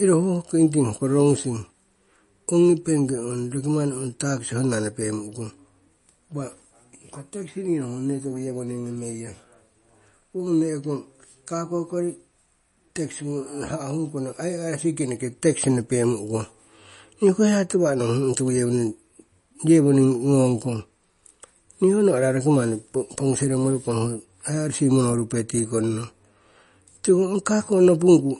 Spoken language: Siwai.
iro ho hoko kingking ho rorongusing ongi benki ong roki manni ong takisi manni honna nepemu'kong. Impa ong ko tax niingi nohungong nee toku yewoning ngomeiyong? Owo neme'kong kako kori tax hahemu'kong, irc ki eneke tax nepemu'kong. Nii hoko tiwa' nohungong ontoku yewoning, yewoning ngongkong? Nii ho no'ra roki manni pongusere morokong, ho irc monorupe tikong nong. Tiko kako nopungku